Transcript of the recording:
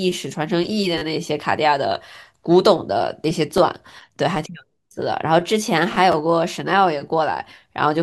历史传承意义的那些卡地亚的古董的那些钻，对，还挺有意思的。然后之前还有过 Chanel 也过来，然后就